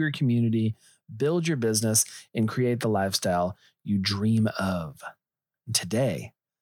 your community, build your business, and create the lifestyle you dream of. Today,